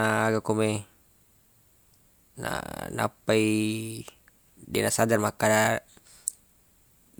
aga komei na nappai deq nasadar makkada